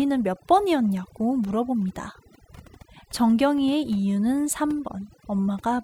언니는 몇 번이었냐고 물어봅니다. 정경이의 이유는 3번. 엄마가